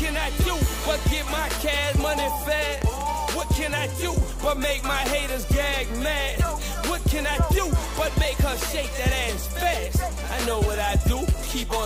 can I do but get my cash money fast? but make my haters gag mad. What can I do but make her shake that ass fast? I know what I do, keep on